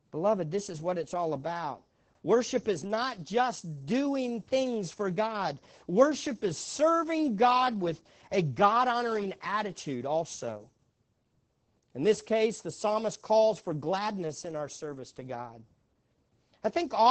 Beloved, this is what it's all about. Worship is not just doing things for God. Worship is serving God with a God honoring attitude also. In this case, the psalmist calls for gladness in our service to God. I think